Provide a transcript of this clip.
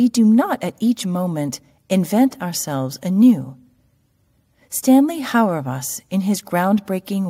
do not at each moment invent ourselves anew. Stanley Hauerwas, in his groundbreaking